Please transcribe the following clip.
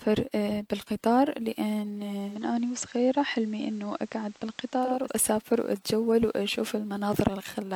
ايي- بالقطار لأن من اني و صغيرة حلمي اني اكعد بالقطار و اسافر اتجول و اشوف المناظر الخلابة.